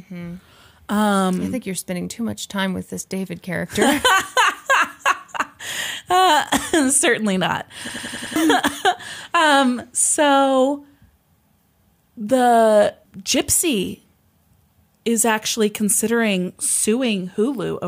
Mm-hmm. Um, I think you're spending too much time with this David character. Uh, certainly not. Uh, um, so the gypsy is actually considering suing Hulu